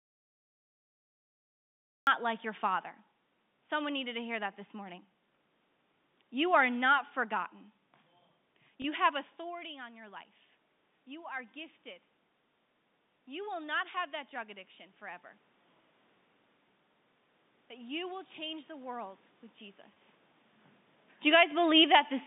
not like your father. Someone needed to hear that this morning. You are not forgotten. You have authority on your life. You are gifted. You will not have that drug addiction forever. That you will change the world with Jesus. Do you guys believe that this